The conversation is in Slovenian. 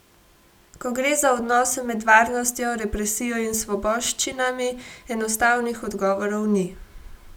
Ko gre za odnose med varnostjo, represijo in svoboščinami, enostavnih odgovorov ni.